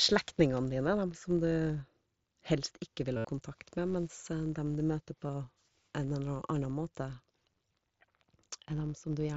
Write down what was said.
slektningene dine er dem som du helst ikke vil kontakt med, mens dem du møter på en nenra anna måte er dem som du